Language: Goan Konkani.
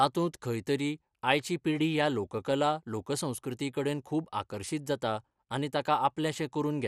तातूंत खंय तरी आयची पिढी ह्या लोककला लोकसंस्कृती कडेन खूब आकर्शित जाता आनी ताका आपलेंशें करून